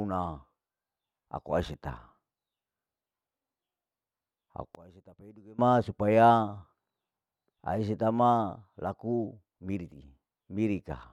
una aku eseta, aku aeseta peduka ma laku wiriki wirika,